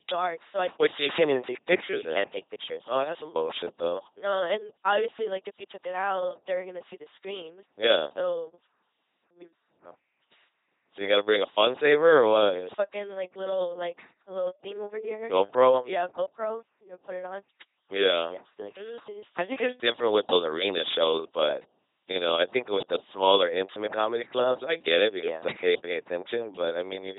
dark, so I wait. So you can't even take pictures. You then. can't take pictures. Oh, that's some bullshit though. No, and obviously, like if you took it out, they're gonna see the screen. Yeah. So you so you got to bring a fun saver or what? Your fucking like little like a little thing over here. GoPro. Yeah, GoPro. You can put it on. Yeah. Yeah. Be like, I need this. I think it's different with those arena shows, but you know, I think with the smaller intimate comedy clubs, I get it because yeah. it's like, hey, pay attention. But I mean, if